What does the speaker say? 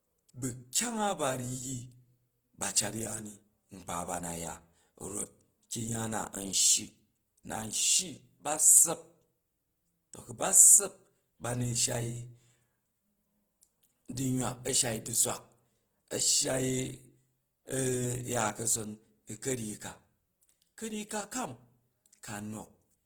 ba̱kyang aba ryyi ba chat yani nkpa ba naya rot kyung yana a̱n shyi, na nshyi ba saap, to ku ba shap, ba nu shai du̱nywa ashai du̱swak, a shai ya ka̱son u ka̱ryyi ka, ka̱ryyi ka kam, ka nok,